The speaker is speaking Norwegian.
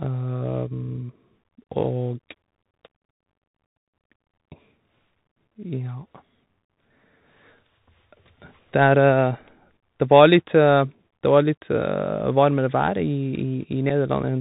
Og, ja, det er det var litt det var litt varmere vær i i i Nederland enn